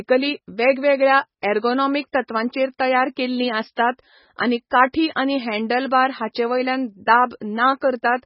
सायकलीं वेगवेगळ्या एर्गोनॉमिक तत्वांचेर तयार केल्लीं आसतात आनी काठी आनी हँडलबार हांचेवयल्यान दाब ना करतात,